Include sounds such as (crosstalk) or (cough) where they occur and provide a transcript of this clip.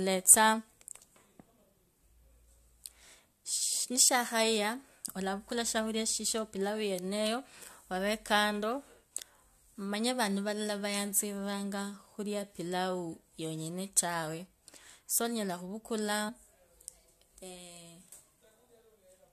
uletsa (hesitation) nishakhaya olavukula shisho pilau ineyo urie kando emanye vantu valala vayatsiriranga khulia pilau yenyene tawe, so- onyala khuvukula eeeh,